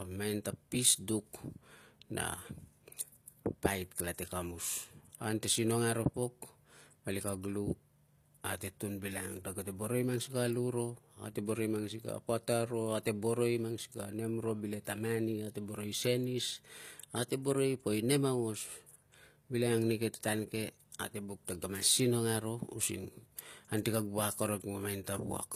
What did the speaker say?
na mamain ta peace duk na pait kalate kamus. Ante sinong aro pok vali kag lu ate tun bilangang ta kate boro i mang sikei a lu ro, kate boro i mang sikei a pata ro, kate boro i mang sikei a nem ro bileke ta mani, ate boro i senis, ate boro i poi nem aungos bilangang nike ti tan ke, ate buk ta kag ta mas sinong aro using anti kag wuak akorong a mamain ta wuak